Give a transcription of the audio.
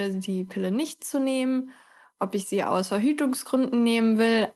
die Pille nicht zu nehmen. Ob ich sie aus Verhütungsgründen nehmen will. Aber